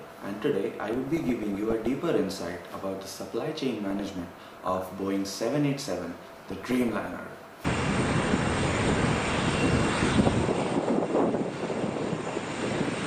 and today I will be giving you a deeper insight about the supply chain management of Boeing 787, the Dreamliner.